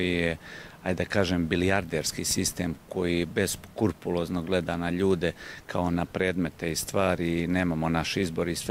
je ajde da kažem, bilijarderski sistem koji beskurpulozno gleda na ljude kao na predmete i stvari i nemamo naš izbor i sve